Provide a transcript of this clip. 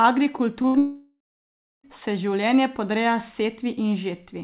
agrikulturni se življenje podreja setvi in žetvi.